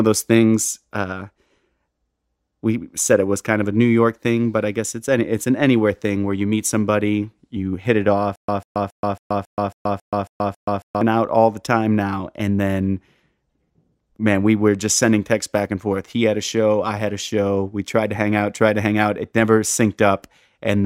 of those things. Uh, we said it was kind of a New York thing, but I guess it's any, it's an anywhere thing where you meet somebody, you hit it off, out all the time now." And then, man, we were just sending texts back and forth. He had a show, I had a show. We tried to hang out, tried to hang out. It never synced up. And